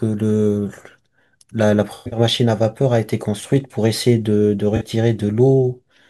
le, la, la première machine à vapeur a été construite pour essayer de, de retirer de l'eau